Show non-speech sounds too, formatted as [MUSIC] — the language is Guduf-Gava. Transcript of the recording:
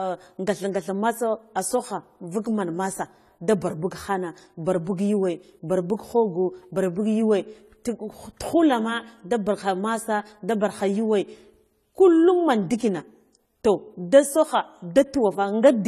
[HESITATION] katha katha masu asukha vuk man masa da bar buk khana bar buk yuwe burbuk khogo barbuk yuwe tu tughu loma da barkha masa da barkha yuwe kullum min ndikina to da sokha da tuwofa nga